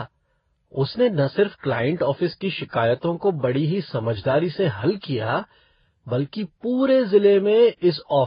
उसने न सिर्फ क्लाइंट ऑफ़िस की शिकायतों को बड़ी ही समझदारी से हल किया, बल्कि पूरे ज़िले में इस